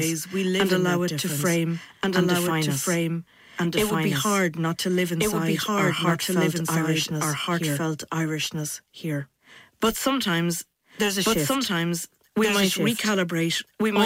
ways, we live in that difference and allow it to frame and define us. It would be hard not to live inside our heartfelt Irishness here. But sometimes there's a shift. We might